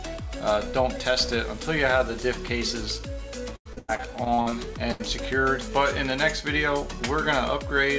Uh, don't test it until you have the diff cases back on and secured. But in the next video, we're gonna upgrade